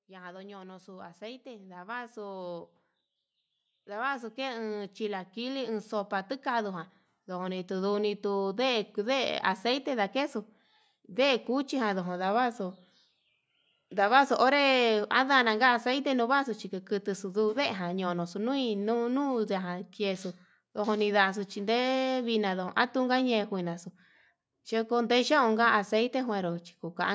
Yanuu nonoxu aceite davaxuu ho ndavaxu keun chilaquilis, posa tekadujan ndunitu ndunitu deen kuu nden aceite ndakexu deen cuchijan ndo'o ndavaxu, ndavaxu onré ndu andana ngua aceite novaxuu chi ni kuu kutu suvejan ñono nunu xunui nuu nunui ndan kexu, ndoni ndaxuu chi ndee vina ndo atunka ñe'e njuinax chekonde chojan aceite kuero chukanka